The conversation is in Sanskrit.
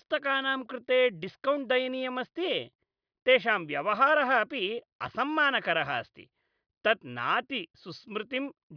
पुस्तकानां कृते डिस्कौण्ट् दयनीयम् अस्ति, तेषां व्यवहारः अपि असम्मानकरः अस्ति। तत् नाति सुस्मृतिं